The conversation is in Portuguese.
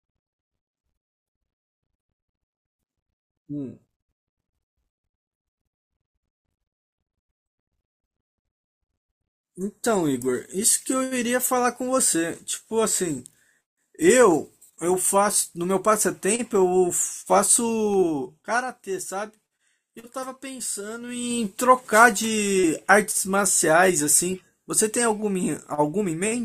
Hum. Então, Igor, isso que eu iria falar com você. Tipo assim, eu eu faço no meu passatempo eu faço karatê, sabe? Eu tava pensando em trocar de artes marciais assim. Você tem alguma em- alguma em mente?